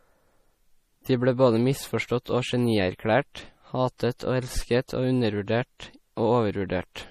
De ble både misforstått og genierklært , hatet og elsket, og undervurdert og overvurdert.